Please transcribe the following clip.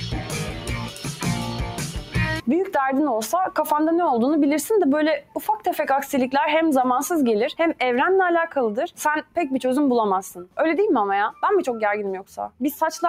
derdin olsa kafanda ne olduğunu bilirsin de böyle ufak tefek aksilikler hem zamansız gelir hem evrenle alakalıdır. Sen pek bir çözüm bulamazsın. Öyle değil mi ama ya? Ben mi çok gerginim yoksa? Biz saçlarda